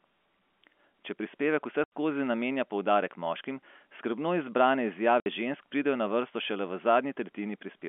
Če prispevek vseskozi namenja poudarek moškim, skrbno izbrane izjave žensk pridejo na vrsto šele v zadnji tretjini